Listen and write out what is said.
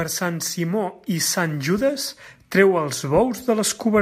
Sant Simó i Sant Judes, treu els bous de les